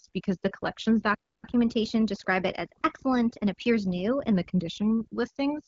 because the collection's documentation describe it as excellent and appears new in the condition listings